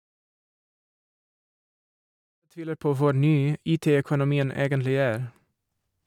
Stadig flere tviler på hvor "ny" IT-økonomien egentlig er.